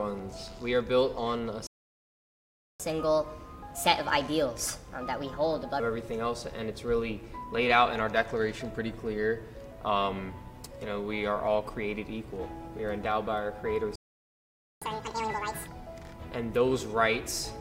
ones. We are built on a single set of ideals um, that we hold above everything else, and it's really laid out in our declaration pretty clear. Um, you know, we are all created equal. We are endowed by our Creator with certain unalienable rights, and those rights